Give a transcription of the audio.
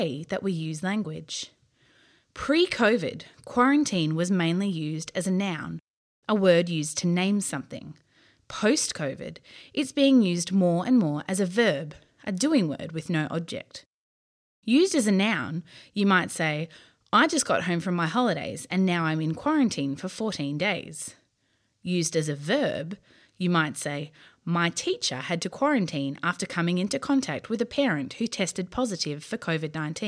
way that we use language. Pre COVID, quarantine was mainly used as a noun, a word used to name something. Post COVID, it's being used more and more as a verb, a doing word with no object. Used as a noun, you might say, I just got home from my holidays and now I'm in quarantine for 14 days. Used as a verb, you might say, My teacher had to quarantine after coming into contact with a parent who tested positive for COVID 19.